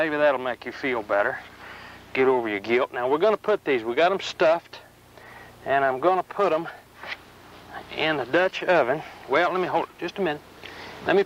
Maybe that'll make you feel better. Get over your guilt. Now we're gonna put these, we got them stuffed. And I'm gonna put them in the Dutch oven well, let me hold it just a minute. Let me